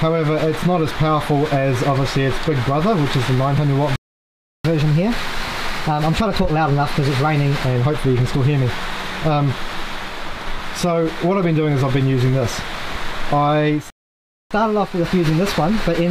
however it's not as powerful as obviously its big brother which is the 900 watt version here um, I'm trying to talk loud enough because it's raining and hopefully you can still hear me um, so what I've been doing is I've been using this I started off with using this one but ended